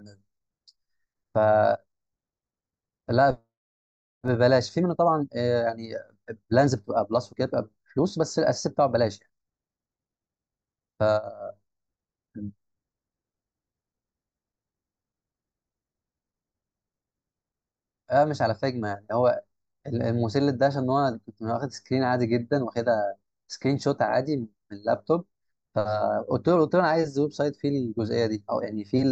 يعمله فلا ببلاش في منه طبعا آه، يعني بلانز بتبقى بلس وكده بتبقى بفلوس بس الاساس بتاعه ببلاش يعني آه مش على فاجمة يعني هو المسلة ده عشان هو كنت واخد سكرين عادي جدا واخدها سكرين شوت عادي من اللابتوب فقلت له قلت له انا عايز ويب سايت فيه الجزئيه دي او يعني فيه